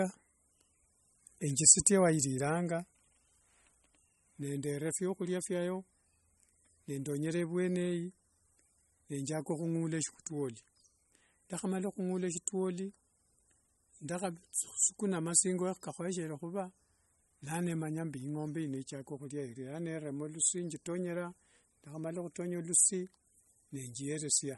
ethisutie wairiranga nendera vyakhuria vyayo nendonyera vyeneyo nenjaka khungula sitwoli ndakhamala khungula shitwoli ndakhasukuna masingo wakakhoyeshere khuva laano emanya mbu ingombe ino ichakakhuria orie nano erema lusi echitonyera ndakhamala khutonya lusi nichieresia